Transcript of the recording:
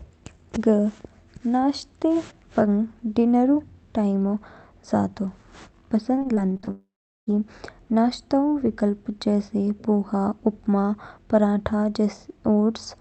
ग नाश्ते पंग डिनर ऊ टैमौ जामौ पसंद लानतौक, नाश्ते ऊ विकल्प जैसे पोहा, उपमा, पराठा या ओट्स